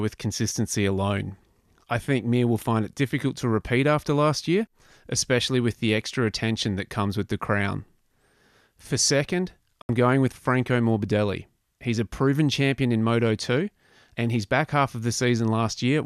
with consistency alone. I think Mir will find it difficult to repeat after last year, especially with the extra attention that comes with the crown. For second, I'm going with Franco Morbidelli. He's a proven champion in Moto 2, and his back half of the season last year